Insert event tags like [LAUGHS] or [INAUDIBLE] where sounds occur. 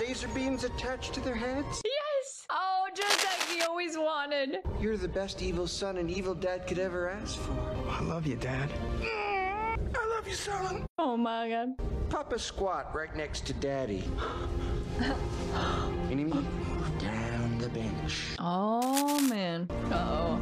laser beams attached to their heads? Yes. Oh, just like he always wanted. You're the best evil son an evil dad could ever ask for. I love you, Dad. Mm. [LAUGHS] I love you, son. Oh my god. Papa squat right next to Daddy. Any he down the bench. Oh man. Uh